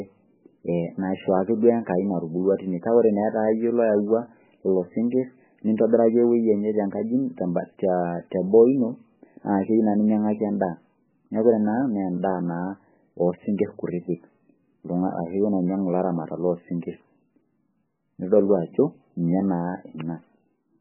ee naisho ake duoo eNkai natubulua tine kake ore neetayie loawua lolosinkirr nintobiraki ewuei enye tenkaji tembata teboo ino naakeyiu naa ninyang'aki endaa. Neaku ore ena naa endaa naa osinkirr kutitik. Ashu duo enainyang'u ilaramatak loosinkirr nidol duo ajo ninye naa ina.